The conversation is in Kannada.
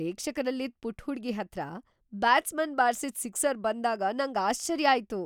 ಪ್ರೇಕ್ಷಕರಲ್ಲಿದ್ ಪುಟ್ಟ ಹುಡುಗಿ ಹತ್ರ ಬ್ಯಾಟ್ಸ್ಮನ್ ಬಾರ್ಸಿದ್ ಸಿಕ್ಸರ್ ಬಂದಾಗ್ ನಂಗ್ ಆಶ್ಚರ್ಯ ಆಯ್ತು.